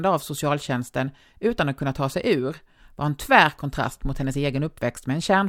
av socialtjänsten utan att kunna ta sig ur var en tvär kontrast mot hennes egen uppväxt med en